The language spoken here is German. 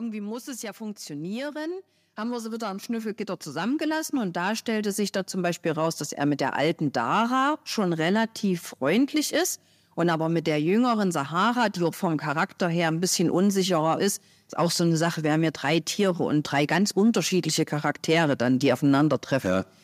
irgendwie muss es ja funktionieren. Haben wir sie wieder am Schnüffelgitter zusammengelassen und da stellte sich da zum Beispiel raus, dass er mit der alten Dara schon relativ freundlich ist und aber mit der jüngeren Sahara, die vom Charakter her ein bisschen unsicherer ist, ist auch so eine Sache. Wir haben ja drei Tiere und drei ganz unterschiedliche Charaktere dann, die aufeinandertreffen. Ja.